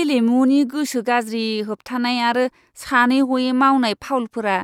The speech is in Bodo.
गेलेमुनि गोसो गाज्रि होबथानाय आरो सानै ह'वै मावनाय फाउलफोरा